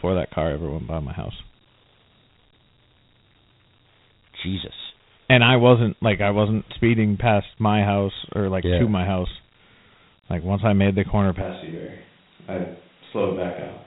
before that car ever went by my house. Jesus. And I wasn't like I wasn't speeding past my house or like Yeah. to my house. Like once I made the corner past Seabury, I slowed back down.